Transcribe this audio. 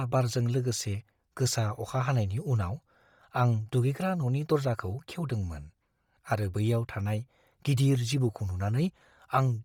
बारजों लोगोसे गोसा अखा हानायनि उनाव, आं दुगैग्रा न'नि दर्जाखौ खेवदोंमोन आरो बैयाव थानाय गिदिर जिबौखौ नुनानै आं